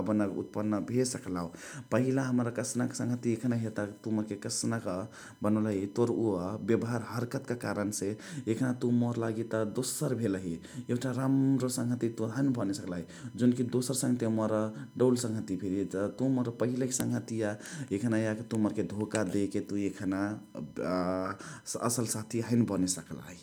भाबना उत्पन्न भेसक्लउ पहिला हमरा कस्नक सङ्हतिया यखना हेर्ता तुइ मोर के कस्नक बनोलही । तोर उव बेभार हर्कत क कणन से यखना तुइ मोर लागी त दोसर भेलही यउठा राम्रो सङ्हतिया हैने बने सक्लही । जुन कि दोसर सङ्हतिया मोर दउल सङ्हतिया भेलिय त तुइ मोर पहिलहिक सङ्हतिया यखना याके तुइ मोर के धोखा देके तुइ यखना असल साथी हैने बने सक्लही